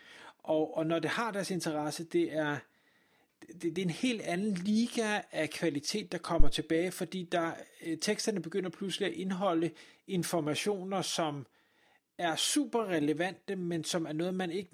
Og, og når det har deres interesse, det er, det, det er en helt anden liga af kvalitet, der kommer tilbage, fordi der, øh, teksterne begynder pludselig at indeholde informationer, som er super relevante, men som er noget, man ikke